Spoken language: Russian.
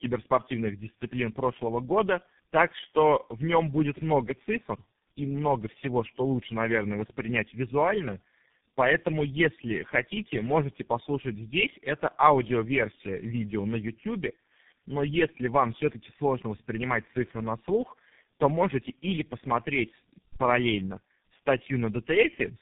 киберспортивных дисциплин прошлого года, так что в нем будет много цифр и много всего, что лучше, наверное, воспринять визуально, поэтому если хотите, можете послушать здесь, это аудиоверсия видео на YouTube, но если вам все-таки сложно воспринимать цифры на слух, то можете или посмотреть параллельно статью на ДТФ,